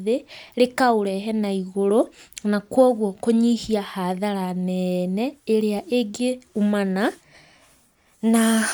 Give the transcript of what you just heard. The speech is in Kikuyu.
thĩ rĩkaũrehe naigũrũ nakogũo kũnyihia hathara neene ĩrĩa ĩngĩ-ũmana na